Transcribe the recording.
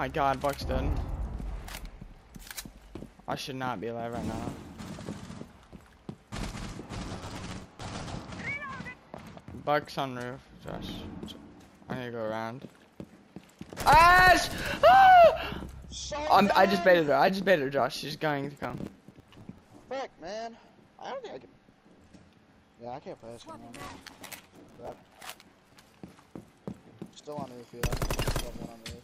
my god, Buck's dead. I should not be alive right now. Buck's on roof, Josh. I need to go around. Ash! Ah! So I'm, I just baited her. I just baited her, Josh. She's going to come. Fuck, man. I don't think I can. Yeah, I can't play this Bad. Still on the roof, yeah. Still on roof.